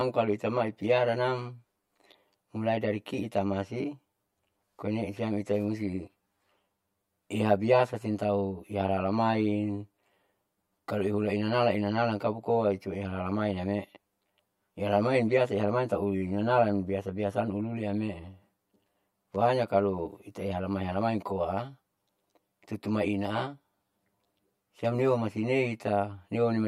kalo itamai piara nam mulai dari ki'itamasi koeneesiam itai musi iyabiasa seng tau iyahalalamain kaloihulali inanala inanalan kabukoa ituea halalamain nam me'e. iyahalalamain biasa iyahalalamain tauiinanalan biasa biasaan uliuli namme'e po hanya kalu, itae halamain halamain koa tutu mai'ina siamneu masineita neumasineita